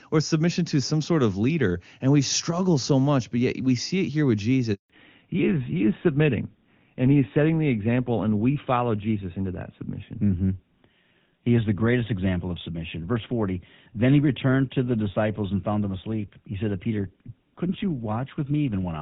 or submission to some sort of leader. And we struggle so much, but yet we see it here with Jesus. He is, he is submitting and he is setting the example, and we follow Jesus into that submission. Mm-hmm. He is the greatest example of submission. Verse 40 Then he returned to the disciples and found them asleep. He said to Peter, Couldn't you watch with me even one